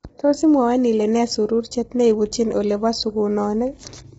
Tos' iimwawon ile po nee suruurchet nebutyiin ole po sugunonik